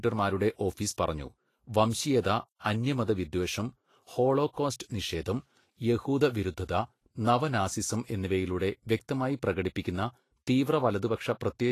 പ്രോസിക്യൂട്ടർമാരുടെ office പറഞ്ഞു, വംശീയത, അന്യമതവിദ്വേഷം, ഹോളോകോസ്റ്റ് നിഷേധം, യഹൂദ വിരുദ്ധത, നവ നാസിസം എന്നിവയിലൂടെ വ്യക്തമായി പ്രകടിപ്പിക്കുന്ന തീവ്ര വലതുപക്ഷ